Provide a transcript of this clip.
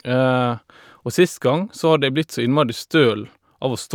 Og sist gang, så hadde jeg blitt så innmari støl av å stå